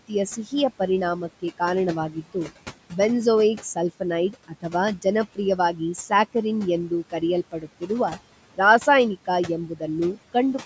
ರೀತಿಯ ಸಿಹಿಯ ಪರಿಣಾಮಕ್ಕೆ ಕಾರಣವಾಗಿದ್ದು ಬೆಂಝೋಯಿಕ್ ಸಲ್ಫಿನೈಡ್ ಅಥವಾ ಜನಪ್ರಿಯವಾಗಿ ಸ್ಯಾಕರಿನ್ ಎಂದು ಕರೆಯಲ್ಪಡುತ್ತಿರುವ ರಾಸಾಯನಿಕ ಎಂಬುದನ್ನು